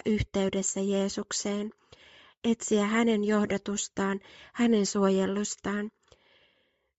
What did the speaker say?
yhteydessä Jeesukseen, etsiä hänen johdatustaan, hänen suojelustaan.